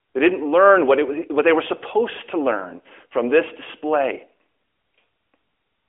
They didn't learn what, it, what they were supposed to learn from this display.